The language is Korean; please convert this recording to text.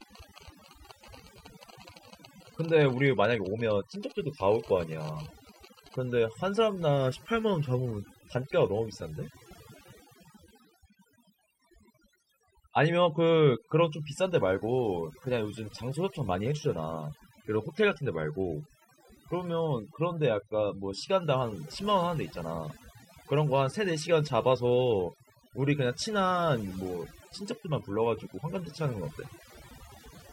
근데 우리 만약에 오면 친척들도 다 올 거 아니야. 그런데 한 사람당 18만 원 잡으면 단가가 너무 비싼데? 아니면 그, 그런 좀 비싼 데 말고, 그냥 요즘 장소 협찬 많이 해주잖아. 그런 호텔 같은 데 말고, 그러면 그런데 약간 뭐 시간당 한 10만 원 하는 데 있잖아. 그런 거 한 세네 시간 잡아서 우리 그냥 친한 뭐 친척들만 불러가지고 환감잔치 하는 건 어때?